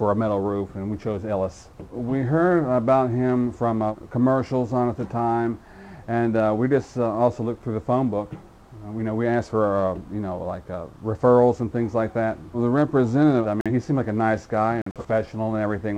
for a metal roof and we chose Ellis. We heard about him from uh, commercials on at the time, and uh, we just uh, also looked through the phone book you uh, know, we asked for, uh, you know, like uh, referrals and things like that. Well, the representative, I mean, he seemed like a nice guy and professional and everything